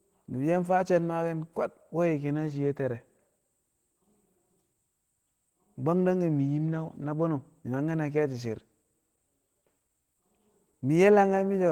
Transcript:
nu̱bṵ she̱ nfaa she̱l maaki̱n kwad nwẹ yi̱ ki̱nal shiye a te̱re̱. Mbwang dange̱ mi̱ yim na na bṵnṵm, mi̱ mangke̱ na ke̱e̱shi̱ shi̱i̱r, mi̱ nyẹ langa mi̱ so̱,